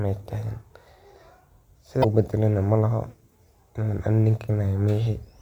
ayu sethasi isgikadeh malahoo Anika magaranayi